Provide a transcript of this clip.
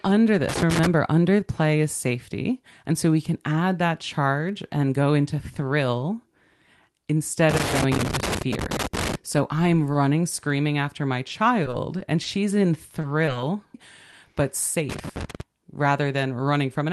under this, remember, under play is safety. And so we can add that charge and go into thrill instead of going into fear. So I'm running screaming after my child, and she's in thrill, but safe rather than running from an